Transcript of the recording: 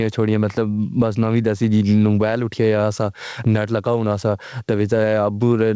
چھوڑی ہوئی مطلب بس نہ چڑھی تھی نے موبائل اٹھایا سا نیٹ لگاؤ سا وچ ابو